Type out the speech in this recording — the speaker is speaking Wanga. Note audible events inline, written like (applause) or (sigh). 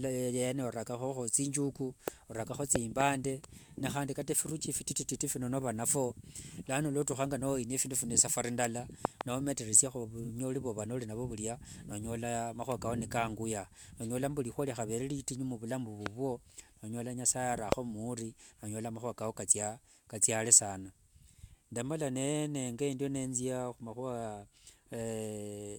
milavi (hesitation) yaaani orakahoho tsinjugu, tsimbande, nihandi viruchi vitititi vino nova navio lano nulwootuhanga noonyia findu fino isafari ndala noometeresiaho ofunyoli fwova nolinavwo vuria, nonyola mahua kawo kaanguya, nonyola erihua riahavere ritinyu muvulamu vwo nonyola nyasaye arajo muuri, nonyola mahua kao katsia are saana. Ndaamala nenenga endio nenzia humahua (hesitation)